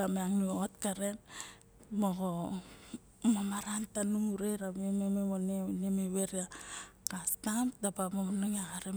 nu ot karen moxo mamaran tanung ure ra vimem mi ver a kkastam taba momo nong yar arixen